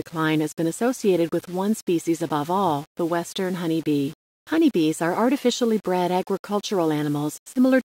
decline has been associated with one species above all, the western honeybee. Honeybees are artificially bred agricultural animals similar